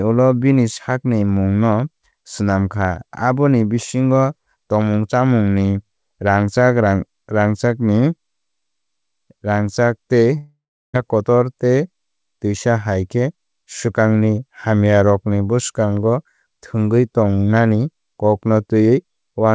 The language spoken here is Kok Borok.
ulo bini sakni mungno swnamkha aboni bisingo tongmung chamungni rangchakni tei kotor tei twisa hai khe swkangni hamyarokni bwskango thwngwi tongnani kokno twiwi